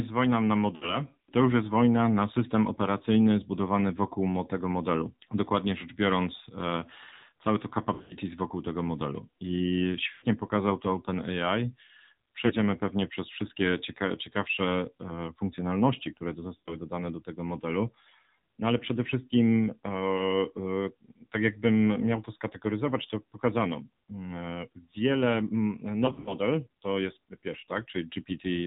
jest wojna na modele, to już jest wojna na system operacyjny zbudowany wokół tego modelu. Dokładnie rzecz biorąc, e, całe to capabilities wokół tego modelu. I świetnie pokazał to OpenAI. Przejdziemy pewnie przez wszystkie cieka ciekawsze e, funkcjonalności, które zostały dodane do tego modelu. No ale przede wszystkim, e, e, tak jakbym miał to skategoryzować, to pokazano mm, e, wiele, mm, nowy model, to jest pierwszy, tak, czyli